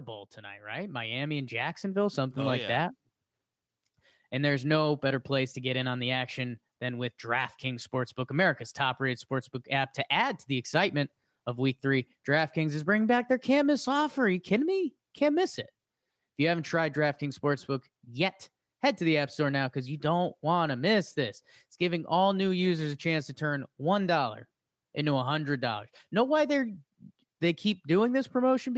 Bowl tonight, right? Miami and Jacksonville, something oh, like yeah. that. And there's no better place to get in on the action than with DraftKings Sportsbook, America's top rated sportsbook app. To add to the excitement of week three, DraftKings is bringing back their can't miss offer. Are you kidding me? Can't miss it. If you haven't tried DraftKings Sportsbook yet, head to the App Store now because you don't want to miss this. It's giving all new users a chance to turn $1 into $100. Know why they're they keep doing this promotion,